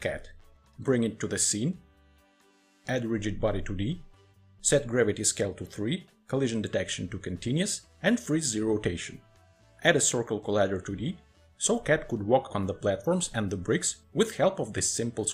cat. Bring it to the scene, add rigid body 2D, set gravity scale to 3, collision detection to continuous, and freeze the rotation. Add a circle collider 2D, so cat could walk on the platforms and the bricks with help of this simple